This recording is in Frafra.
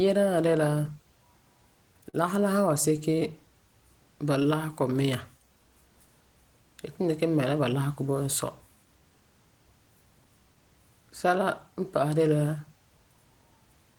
yia daana de la lagefɔ san wan seke bɔ'ɔsegɔ mia n yeti n dikɛ mɛ la bɔlasegɔ bo n sɔ. Sɛla n pa'asɛ de la